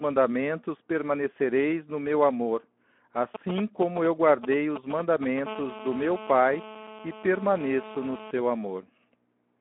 mandamentos, permanecereis no meu amor, assim como eu guardei os mandamentos do meu Pai e permaneço no seu amor.